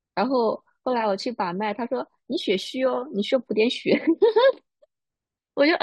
然后后来我去把脉，他说你血虚哦，你需要补点血，我就啊，